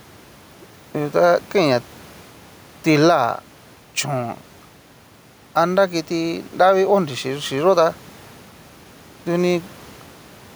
Yu ta kain ña tila, chón aña kiti nravi o nrixhixi yó tá, duni